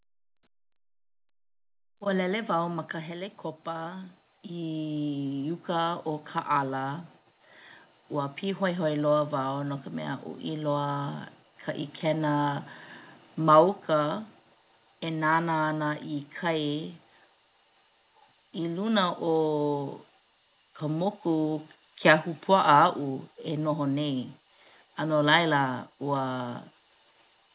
Ua lele wau ma ka helekopa i uka o Kaʻala. Ua pīhoihoi loa wau no ka mea uʻi loa ka ʻīkena ma uka e nānā ana i kai i luna o ka moku ke ahupuaʻa aʻu e noho nei a no laila